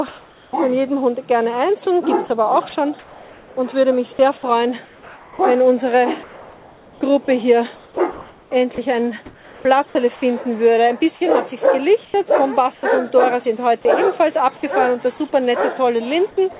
von jedem Hund gerne einzeln, gibt es aber auch schon und würde mich sehr freuen, wenn unsere Gruppe hier endlich ein Platzerle finden würde. Ein bisschen hat sich's gelichtet. Bombastus und Dora sind heute ebenfalls abgefahren und der super nette, tolle Linden.